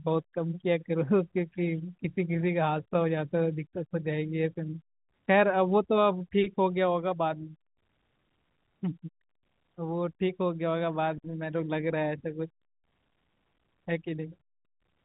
बहुत कम किया करो क्योंकि किसी किसी का हादसा हो जाता है दिक्कत हो जाएगी ऐसे में खैर अब वो तो अब ठीक हो गया होगा बाद में वो ठीक हो गया होगा बाद में मेरे को लग रहा है ऐसा कुछ है कि नहीं